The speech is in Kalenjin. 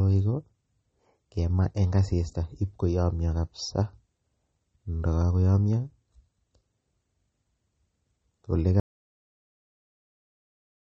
koroi ko, kemaa eng' asista, ipkoyomyo kapsaa, ndagagoyomyoo, ole Ng'ot